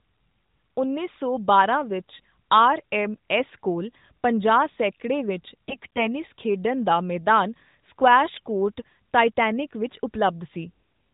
ਉੱਨੀ ਸੌ ਬਾਰਾਂ ਵਿੱਚ, ਆਰ ਐੱਮ ਐੱਸ ਕੋਲ ਪੰਜਾਹ ਸੈਕੜੇ ਵਿੱਚ ਇੱਕ ਟੈਨਿਸ ਖੇਡਣ ਦਾ ਮੈਦਾਨ ਸਕੁਐੱਸ਼ ਕੋਰਟ ਟਾਈਟੈਨਿਕ ਵਿੱਚ ਉਪਲਬਧ ਸੀ।